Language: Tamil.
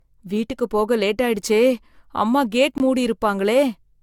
வீட்டுக்கு போக லேட் ஆயிடுச்சே அம்மா கேட் மூடி இருப்பாங்களே.